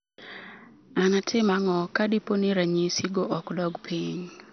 Anatim ang'o ka dipo ni ranyisi go ok dog piny?